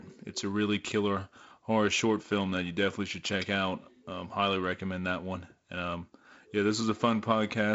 It's a really killer horror short film that you definitely should check out. Um, highly recommend that one. And um, yeah, this is a fun podcast.